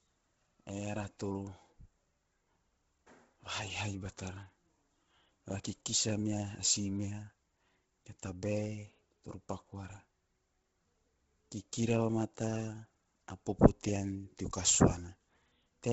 eara toro haihai batara, vakikis a sia meha tea tabae toro paku ara, kikira nea popo tean teo kasuan te